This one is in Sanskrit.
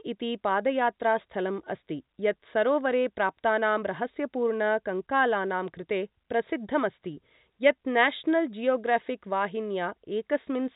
इति पदयात्रास्थलम् अस्ति, यत् सरोवरे प्राप्तानां रहस्यपूर्ण कङ्कालानां कृते प्रसिद्धम् अस्ति, यत् न्याशनल् जियोग्राऴिक् वाहिन्या एकस्मिन्